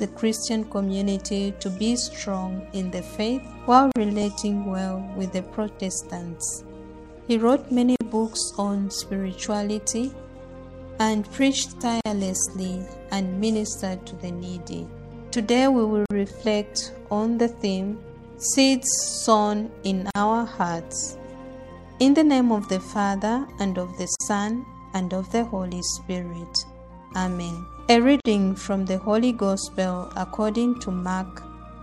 the Christian community to be strong in the faith while relating well with the Protestants. He wrote many books on spirituality and preached tirelessly and ministered to the needy. Today we will reflect on the theme Seeds Sown in Our Hearts. In the name of the Father, and of the Son, and of the Holy Spirit. Amen. A reading from the Holy Gospel according to Mark